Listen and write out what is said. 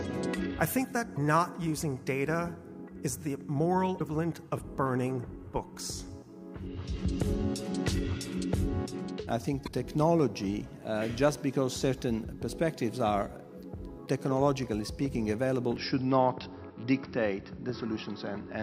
I think that not using data is the moral equivalent of burning books. I think that technology, uh, just because certain perspectives are, technologically speaking, available, should not dictate the solutions and,